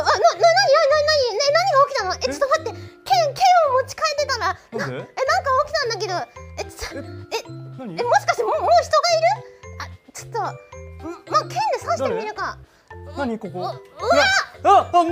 が起きたのえちょっと待って剣剣を持ち帰ってたらえなんか起きたんだけどえちょえええもしかしてもうもう人がいるあちょっとまあ剣で刺してみるか何ここうわああ何